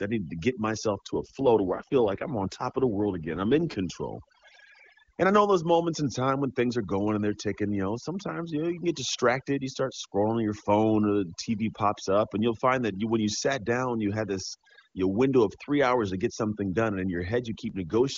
I needed to get myself to a flow to where I feel like I'm on top of the world again. I'm in control. And I know those moments in time when things are going and they're ticking, you know, sometimes you know you can get distracted, you start scrolling your phone or the TV pops up and you'll find that you when you sat down, you had this your window of 3 hours to get something done and in your head you keep negotiating